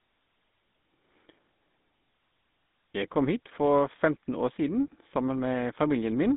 Jeg kom hit for femten år siden sammen med familien min.